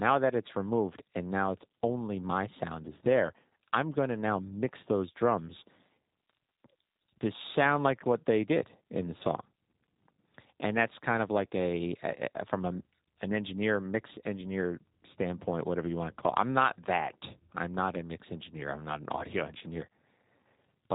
Now that it's removed and now it's only my sound is there, I'm going to now mix those drums to sound like what they did in the song. And that's kind of like a, a from a, an engineer, mix engineer standpoint, whatever you want to call. It. I'm not that. I'm not a mix engineer. I'm not an audio engineer. But